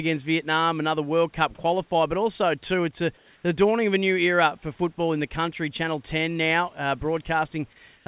against Vietnam, another World Cup qualifier, but also, too, it's a, uh, the dawning of a new era for football in the country. Channel 10 now uh, broadcasting